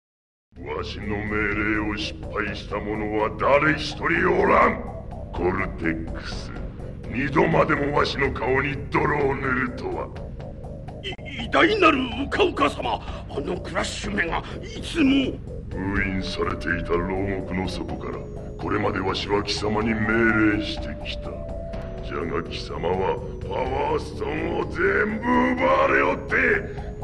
しの命令を失敗した者は誰一人おらんコルテックス二度までもわしの顔に泥を塗るとは。偉大なるウカウカ様あのクラッシュ目がいつも封印されていた牢獄の底からこれまでわしは貴様に命令してきたじゃが貴様はパワーストーンを全部奪われよって